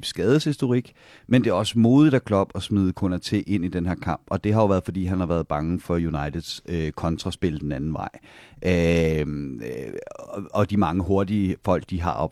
skadeshistorik, men det er også modigt at Klopp at smide Konaté ind i den her kamp, og det har jo været, fordi han har været bange for Uniteds øh, kontraspil den anden vej. Øhm, øh, og, og de mange hurtige folk, de har op